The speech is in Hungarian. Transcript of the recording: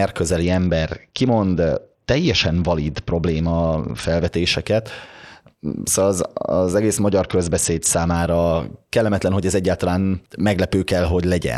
nerközeli ember kimond teljesen valid probléma felvetéseket, Szóval az, az egész magyar közbeszéd számára kellemetlen, hogy ez egyáltalán meglepő kell, hogy legyen.